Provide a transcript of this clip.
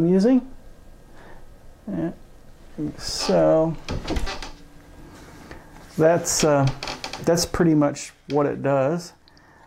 using. Yeah. So that's, uh, that's pretty much what it does.